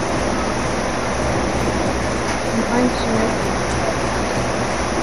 I'm sure.